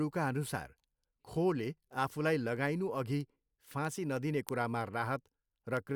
अनुसार खोले आफूलाई लगाइनुअघि फाँसी नदिने कुरामा राहत र